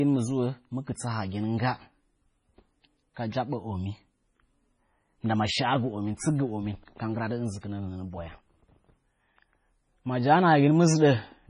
mɨzwo mɨ kɨisa hagin nagga ka jaɓə omin ndama shəgɨ omin, tsɨkgɨ omin ka nggɨradɨ, ɨnzɨkɨnə boya. Ma ja'ana hagin mɨ zɨɗə,